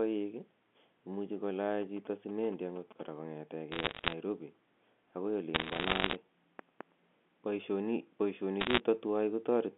koik i, imuchi kolae chito simendi akot kpora kong'ete gei Nairobi akoi olin pa Nandi. Poishonichutok tuwai kotareti